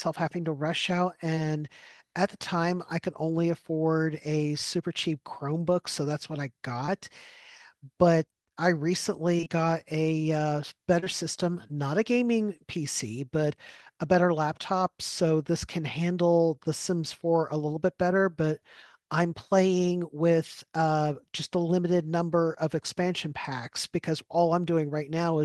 having to rush out and. At the time, I could only afford a super cheap Chromebook, so that's what I got. but I recently got a uh, better system, not a gaming PC, but a better laptop. So this can handle The Sims 4 a little bit better, but I'm playing with uh, just a limited number of expansion packs because all I'm doing right now